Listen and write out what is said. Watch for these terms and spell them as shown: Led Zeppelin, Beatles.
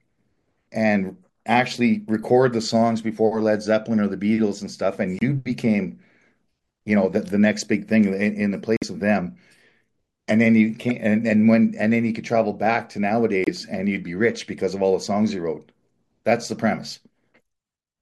and actually record the songs before Led Zeppelin or the Beatles and stuff, and you became, you know, the, the next big thing in, in the place of them. And then you can and, and when and then you could travel back to nowadays and you'd be rich because of all the songs you wrote. That's the premise.